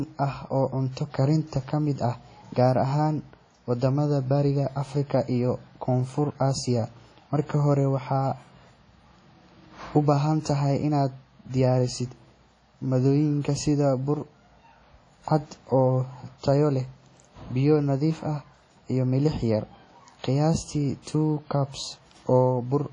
ah oo cunto karinta ka mid ah, gaar ahaan wadamada Bariga Afrika iyo Koonfurta Aasiya. Marka hore, waxaad u baahan tahay inaad diyaariso maaddooyinka sida bur cad oo tayo leh, biyo nadiif ah, iyo milix yar. Qiyaastii two cups oo bur